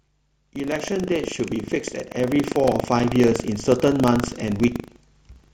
election dates should be fixed at every four five years in a certain month and week